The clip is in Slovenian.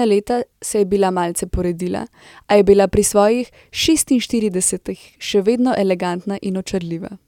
leta se je bila malce poredila, a je bila pri svojih šestinštiridesetih še vedno elegantna in očarljiva.